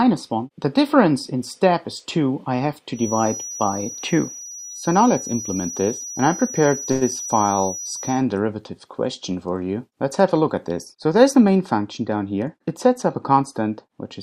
minus 1, the difference in step is 2, I have to divide by 2. So now let's implement this. And I prepared this file scan derivative question for you. Let's have a look at this. So there's the main function down here. It sets up a constant, which is 20,